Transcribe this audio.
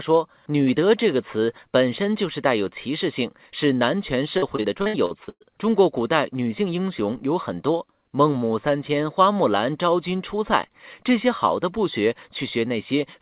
说：“女德这个词本身就是带有歧视性，是男权社会的专有词。中国古代女性英雄有很多，孟母三迁、花木兰、昭君出塞，这些好的不学，去学那些